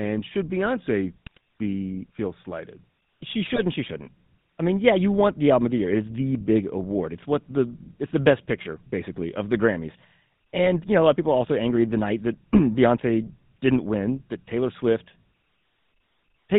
And should Beyonce be feel slighted? She should and she shouldn't. I mean, yeah, you want the album of the year. It is the big award. It's what the it's the best picture basically of the Grammys. And you know, a lot of people also angry the night that Beyonce didn't win, that Taylor Swift takes